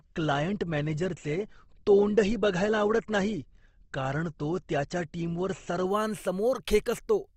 Client मॅनेजरचे तोंडही बघायला आवडत नाही कारण तो त्याच्या टीमवर सर्वांसमोर खेकसतो.